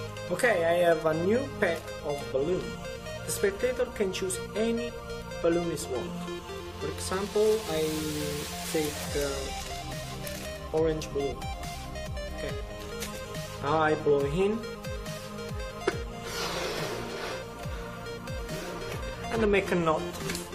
Okay, I have a new pack of balloon. The spectator can choose any balloon is wants. For example, I take uh, orange balloon. Okay. Now I blow in. And make a knot